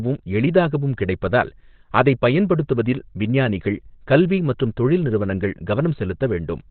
எளிதாகவும் கிடைப்பதால், அதை பயன்படுத்துவதில் விஞ்ஞானிகள், கல்வி மற்றும் தொழில் நிறுவனங்கள் கவனம் செலுத்த வேண்டும்.